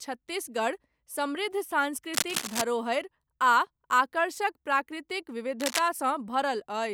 छत्तीसगढ़, समृद्ध साँस्कृतिक धरोहरि, आ आकर्षक प्राकृतिक विविधतासँ भरल